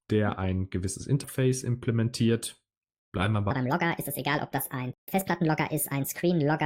der ein gewisses Interface implementiert. Bleiben wir aber beim Logger, ist es egal, ob das ein Festplattenlogger ist, ein Screenlogger,